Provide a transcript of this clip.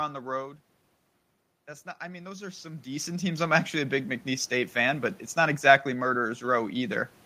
on the road. That's not, I mean, those are some decent teams. I'm actually a big McNeese State fan, but it's not exactly murderer's row either.